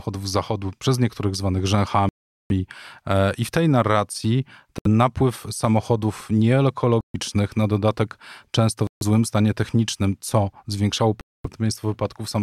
samochodów z zachodu, przez niektórych zwanych rzęchami. E, I w tej narracji ten napływ samochodów nieekologicznych, na dodatek często w złym stanie technicznym, co zwiększało prawdopodobieństwo wypadków